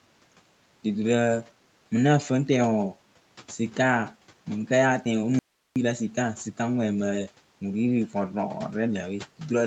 mɨŋ nǝh fɨ ŋ́ tɛn wǝǝ sɩkaa mɨ ŋkǝ yaa tɛŋ o nuŋ la sɩkaa sɩkaŋwɛ mɨ ǝyǝ wɨ ri rɨ vɔrʊrɔɔrǝ rɛ lǝǝwe duturǝ ǝ